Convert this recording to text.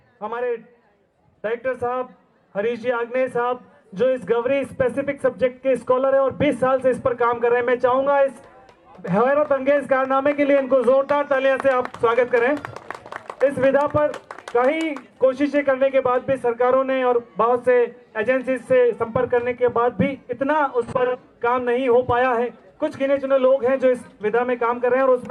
हमारे डायरेक्टर साहब हरीश जी आग्ने साहब जो इस गवरी स्पेसिफिक सब्जेक्ट के स्कॉलर है और 20 साल से इस पर काम कर रहे हैं मैं चाहूंगा इस हैरत अंगेज कारनामे के लिए इनको जोरदार तालियां से आप स्वागत करें इस विधा पर कई कोशिशें करने के बाद भी सरकारों ने और बहुत से एजेंसी से संपर्क करने के बाद भी इतना उस पर काम नहीं हो पाया है कुछ गिने चुने लोग हैं जो इस विधा में काम कर रहे हैं और उसमें